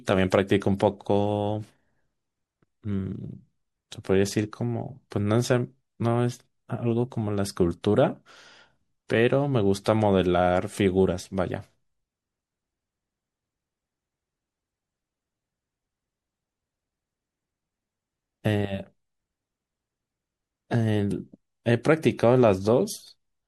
también practico un poco, mm, se podría decir como, pues no es, no es algo como la escultura, pero me gusta modelar figuras, vaya. Eh, el- he practicado las dos,